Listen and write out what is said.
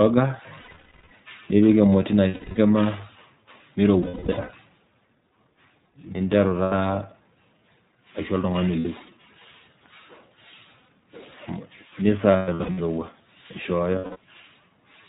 nipik emoti natii enkima meirewuaja, nintaru taa asiho oltungani oyieu, niseve eton eirewua aishooyo.